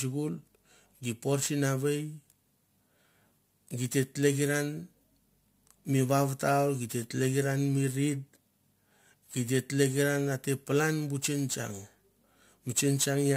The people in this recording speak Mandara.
skul gipot sinawei gitetikran mi wautau gitetlikran mi rit gitetlikran atepalanbu tsingtsang bu tsingtsang